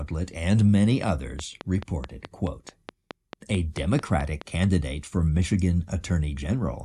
outlet and many others reported, quote, a Democratic candidate for Michigan Attorney General